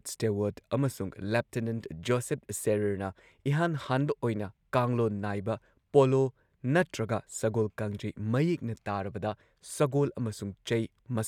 Stewart ꯑꯃꯁꯨꯡ lieutenant Joseph ꯁꯦꯔꯦꯔꯅ ꯏꯍꯥꯟ ꯍꯥꯟꯕ ꯑꯣꯏꯅ ꯀꯥꯡꯂꯣꯟ ꯅꯥꯏꯕ ꯄꯣꯂꯣ ꯅꯠꯇ꯭ꯔꯒ ꯁꯒꯣꯜꯀꯥꯡꯖꯩ ꯃꯌꯦꯛꯅ ꯇꯥꯔꯕꯗ, ꯁꯒꯣꯜ ꯑꯃꯁꯨꯡ ꯆꯩ